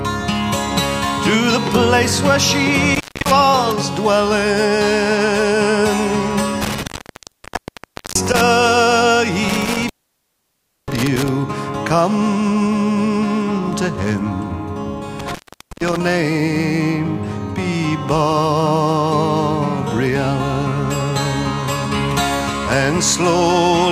to the place where she was dwelling. you come to him name be Bob. slowly,